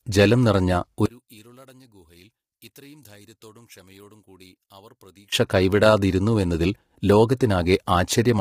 ജലം നിറഞ്ഞ, ഒരു ഇരുളടഞ്ഞ ഗുഹയിൽ ഇത്രയും ധൈര്യത്തോടും ക്ഷമയോടും കൂടി അവർ പ്രതീക്ഷ കൈവിടാതിരുന്നുവെന്നതിൽ ലോകത്തിനാകെ ആശ്ചര്യമാണുള്ളത്.